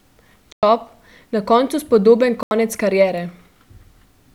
Čop: 'Na koncu spodoben konec kariere.